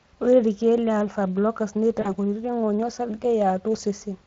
Ore ilkeek le Alpha Blockers neitaa kutitik ng'onyo osarge yaatua osesen.